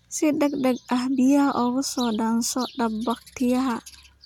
Si degdeg ah biyaha uga soo dhaanso dab-bakhtiiyaha.